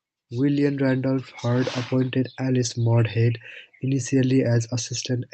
William Randolph Hearst appointed Alice Maud Head initially as assistant